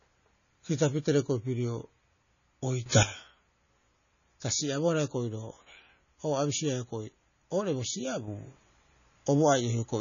Kitapitere hioko'i piro oitaa. Ta si'abohara hioko'i roo'ore, oo a bisioea hioko'i, oo'ore bo si'abuu, o boai'o hioko'i